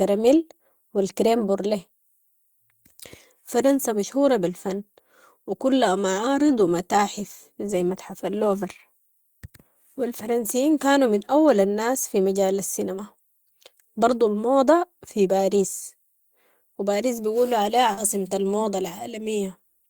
والكراميل والكريم بروليه، فرنسا مشهورة بالفن وكلها معارض ومتاحف زي متحف اللوفر و الفرنسيين كانوا من اول الناس في مجال السينما برضو الموضة في باريس وباريس بقولوا عليها عاصمة الموضة العالمية